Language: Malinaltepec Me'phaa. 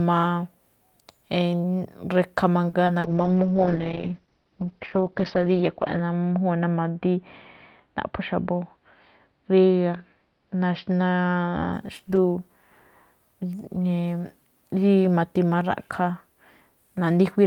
rekha mangaa na̱gu̱ma mújúun ne̱, xó kesadíya̱ xkuaꞌnii, na̱gu̱ma mújún ne̱ ná madíí, naꞌpho̱ xa̱bo̱. Rí naxná xndúu ri- rí ma̱tima ra̱ꞌkha̱, na̱ndífuíi